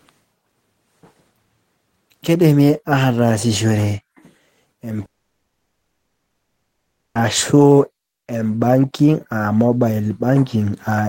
Kidimi ataasishore arashu m-bankig ah mobile banking ,ah